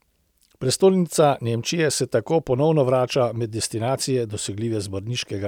Prestolnica Nemčije se tako ponovno vrača med destinacije, dosegljive z brniškega